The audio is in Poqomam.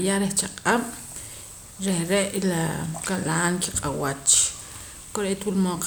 reh chaq'ab' re' re' la walaan kiq'awach kore'eet wula mood